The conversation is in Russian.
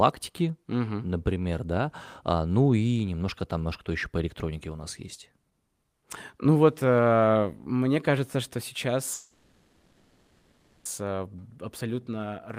галактики, угу. например, да, а, ну и немножко там, немножко кто еще по электронике у нас есть. Ну вот, э, мне кажется, что сейчас э, абсолютно